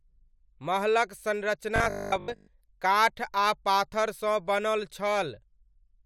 महलक संरचनासभ काठ आ पाथरसँ बनल छल।